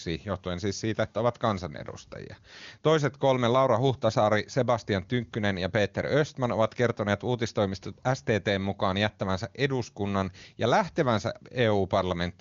johtuen siis siitä, että ovat kansanedustajia. Toiset kolme, Laura Huhtasaari, Sebastian Tynkkynen ja Peter Östman, ovat kertoneet uutistoimistot STT mukaan jättävänsä eduskunnan ja lähtevänsä EU-parlamentti,